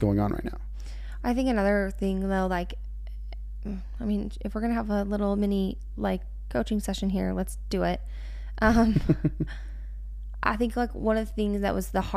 going on right now. I think another thing though, like, I mean, if we're gonna have a little mini like coaching session here, let's do it. Um, I think like one of the things that was the